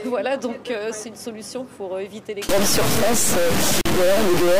voilà, donc euh, c'est une solution pour euh, éviter les grandes surfaces. Euh, voilà, on est dehors